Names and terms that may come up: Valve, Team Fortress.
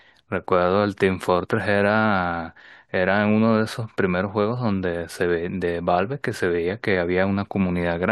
Recuerdo el Team Fortress era, era uno de esos primeros juegos donde se ve, de Valve que se veía que había una comunidad